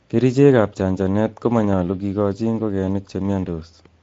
Kerichek ab chanchanet komonyolu kikochi ingokenik chemiondos.